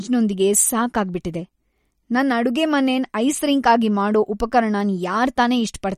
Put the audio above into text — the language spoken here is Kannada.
ಫ್ರಿಜ್‌ನೊಂದಿಗೆ ಸಾಕಾಗ್ ಬಿಟ್ಟಿದೆ. ನನ್ ಅಡುಗೆಮನೆನ್ ಐಸ್ ರಿಂಕ್ ಆಗಿ ಮಾಡೋ ಉಪಕರಣನ್ ಯಾರ್ ತಾನೇ ಇಷ್ಟ್